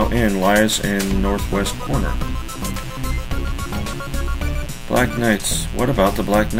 in lies in northwest corner. Black Knights. What about the Black